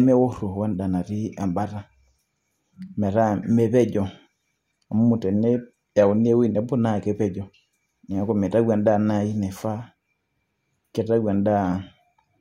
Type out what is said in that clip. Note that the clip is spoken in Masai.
nemekuro weda nati ebata, metaa mepejo. amu teneyauni ewueji nebo naa kepejo, neiku mitau naaji edaa nifaa, metaa